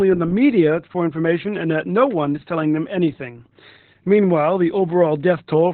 on the media for information and that no one is telling them anything. Meanwhile, the overall death toll